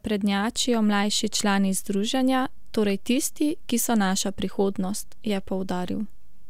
prednjačijo mlajši člani združenja, torej tisti, ki so naša prihodnost, je poudaril.